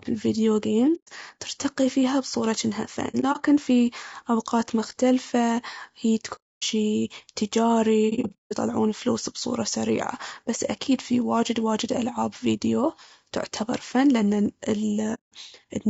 الفيديو غيمز، ترتقي فيها بصورة جنها فن، لكن في أوقات مختلفة هي تكون شي تجاري ويبغون يطلعون فلوس بصورة سريعة. بس أكيد في واجد واجد ألعاب فيديو تعتبر فن لأن أ-